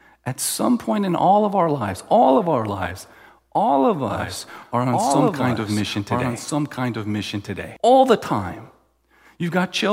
At some point in all of our lives, all of our lives, all of us are on some kind of mission today. All the time. You've got